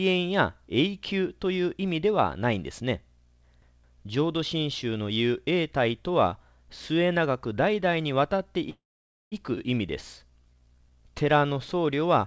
遠や永久という意味ではないんですね浄土真宗の言う永代とは末永く代々にわたっていくう意味です寺の僧侶は